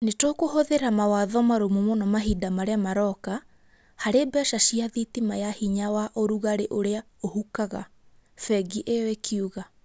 Nĩ tũkũhũthĩra mawatho marũmu mũno mahinda marĩa maroka harĩ mbeca cia thitima ya hinya wa ũrugarĩ ũrĩa ũhukaga", bengi ĩyo ĩkiuga.